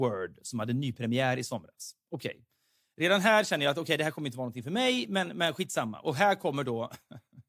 som hade nypremiär i somras. Okej. Okay. Redan här känner jag att okay, det här kommer inte vara någonting för mig, men, men skitsamma. Och här kommer då...